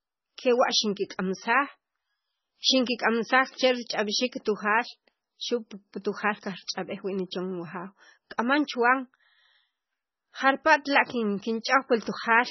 kewa' xinkik'amsaj xinkik'amsaj che rich'ab'xiik tujaal xu' pi tujaal kajrich'ab'ej nichon wujaw k'aman chuwan jarpla't la' kin kinch'aw pi tujaal